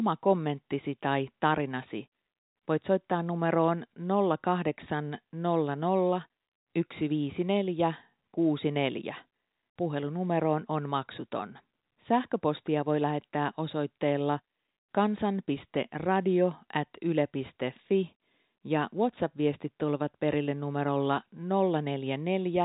oma kommenttisi tai tarinasi. Voit soittaa numeroon 0800 154 64. Puhelunumeroon on maksuton. Sähköpostia voi lähettää osoitteella – kansan.radio.yle.fi ja WhatsApp-viestit tulevat perille numerolla 044